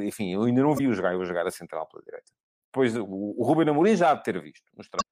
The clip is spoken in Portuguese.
Enfim, eu ainda não vi o Gaia jogar a central pela direita. Pois o, o Ruben Amorim já há de ter visto nos